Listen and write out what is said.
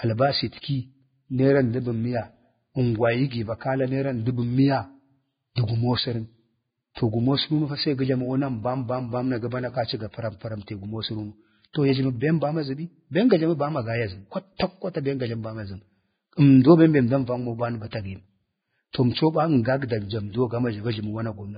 albasitki neran dəban miya, əngwai yi gi va kala nera dəbən miya dəg gumosərən, to gumosərənu fa se gə jlama wanan bambam na kwaci gəba naga paramte gumosərənu, to ya jləməg bem bam ya jləmə bi? bem bam ga jlamə agai azəm kwata kwata ben ga jlamə bam azəm. 3mdoo be əmdau vanmoo bani batagim to əmco bani əngagda jamdo va jləməg wanag gomnatiw